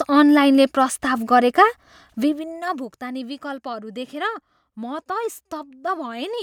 अनलाइनले प्रस्ताव गरेका विभिन्न भुक्तानी विकल्पहरू देखेर म त स्तब्ध भएँ नि।